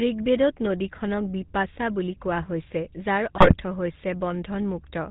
ঋকবেদত নদীখনক বিপাশা বুলি কোৱা হৈছে, যাৰ অৰ্থ হৈছে বন্ধনমুক্ত।